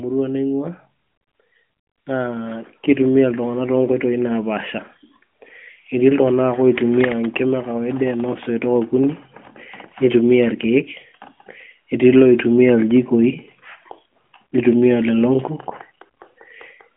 temurua naing'ua naa keitumia iltung'anak toonkoitoi napaasha, etii iltung'anak oitumia enkima e kawaida ena oosoitok okuni neitumia ilkeek, etii iloitumia iljikoi neitumia lelo nkuk,